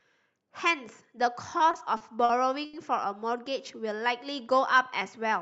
hence the cost of borrowing for a mortgage will likely go up as well